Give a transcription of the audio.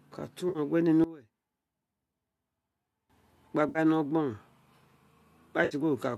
ka tu ywangs ni gba nó neungboron gboron wo ma kuro wo ka